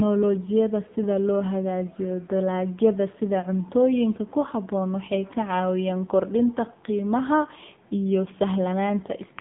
Tiknoolajiyada si loo hagaajiyo dalagyada sida cuntooyinka ku habboon waxay caawiyaan kordhinta qiimaha iyo sahlanaanta